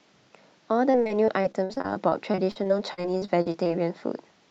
all the menu items are about traditional Chinese vegetarian food